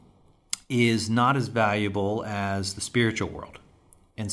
is not as valuable as the spiritual world. And